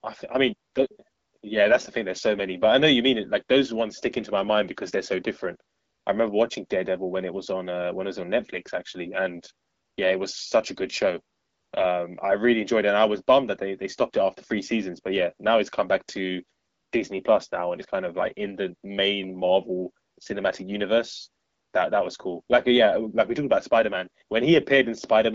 I th I mean, th yeah, that's the thing. There's so many, but I know you mean it. Like those ones stick into my mind because they're so different. I remember watching Daredevil when it was on uh, when it was on Netflix actually, and yeah, it was such a good show. Um, I really enjoyed it, and I was bummed that they they stopped it after three seasons. But yeah, now it's come back to Disney Plus now, and it's kind of like in the main Marvel cinematic universe. That that was cool. Like yeah, like we talked about Spider Man when he appeared in Spider